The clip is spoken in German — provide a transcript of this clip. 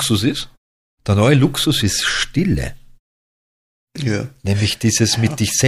Luxus ist? Der neue Luxus ist Stille. Ja. Nämlich dieses mit, dich